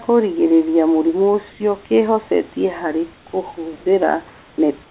kũgirĩrĩria mũrimũ ũcio Kĩhocetie harĩ kũhũthĩra neti